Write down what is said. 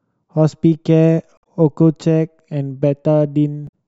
Hospicare Accucheck and Betadine